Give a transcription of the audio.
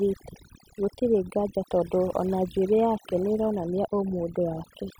mũiretu gũtari ngaja tũndo ona njuere yake nĩronania ũmũndũ wake.